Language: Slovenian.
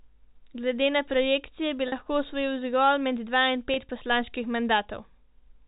Glede na projekcije bi lahko osvojili zgolj med dva in pet poslanskih mandatov.